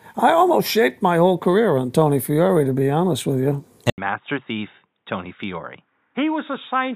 I almost shaped my whole career on Tony Fiore, to be honest with you. And Master Thief Tony Fiore. He was assigned